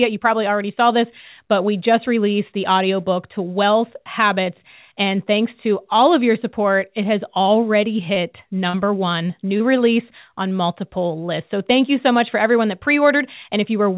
you probably already saw this, but we just released the audiobook to Wealth Habits. And thanks to all of your support, it has already hit number one new release on multiple lists. So thank you so much for everyone that pre ordered. And if you were